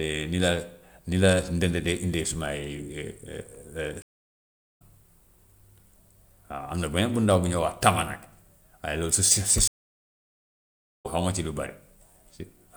dee ni la nii la ndënd di indee sumay Waaw am na beneen bu ndaw bu ñuy wax tama nag, waaye loolu si si si xamuma ci lu bari, si